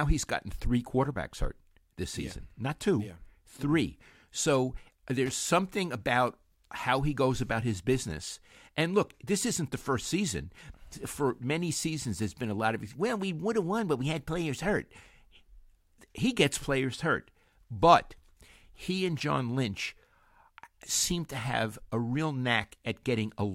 he's gotten three quarterbacks hurt this season. Yeah. Not two, yeah. 3 so uh, there's something about how he goes about his business. And look, this isn't the first season. For many seasons, there's been a lot of, well, we would have won, but we had players hurt. He gets players hurt. But he and John Lynch seem to have a real knack at getting a